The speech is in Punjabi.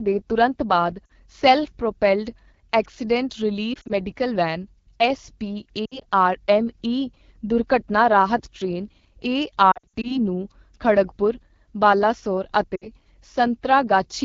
ਦੇ ਤੁਰੰਤ ਬਾਅਦ self propelled accident relief medical van SPARME ਦੁਰਘਟਨਾ ਰਾਹਤ ਟ੍ਰੇਨ ਏਆਰਟੀ ਨੂੰ ਖੜਗਪੁਰ, ਬਾਲਾਸੋਰ ਅਤੇ ਸੰਤਰਾਗਾਛੀ